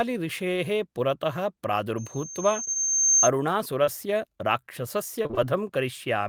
जाबालिऋषेः पुरतः प्रादुर्भूत्वा, अरुणासुरस्य राक्षसस्य वधं करिष्यामि